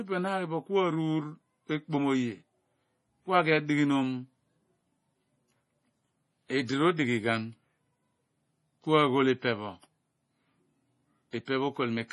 ipe naghi bo kua ruur ekpom oye kua ghi adighiman idi rodig hi ghan kua ghoi epe pho ipe pho okool mo